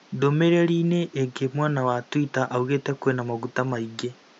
Ndũmĩrĩri inĩ ĩngĩ mwena wa twita augĩte kwĩna maguta maingĩ